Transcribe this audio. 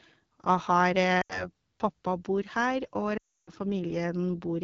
jeg har Pappa bor her, og familien bor